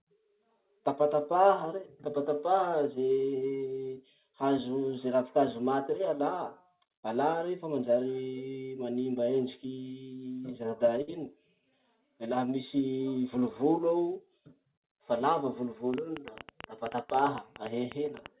tapatapaha rey, tapatapaha ze hazo, ze ravi-kazo maty rey, alà. Alà rey fa manjary manimba endriky zariday iny. Le laha misy volovolo ao, fa lava volovolo iny la tapatapaha, ahehena